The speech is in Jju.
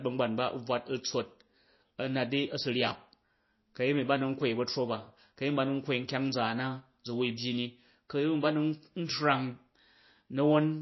ba̱ngban ba u̱ bvwat u̱ tsot, u̱ nat di a̱ su ryap, ka̱yemi ba nu nkwoi ba̱tro ba ka̱yemi ba nu nkwoi nkyang nzaan na zu wai byyi ni, ka̱yemi ba nu̱ ntrang na̱won